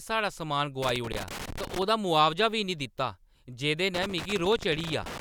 साढ़ा सम्मान गोआई ओड़ेआ ते ओह्दा मुआवजा बी निं दित्ता जेह्दे नै मिगी रोह् चढ़ी ʼआ।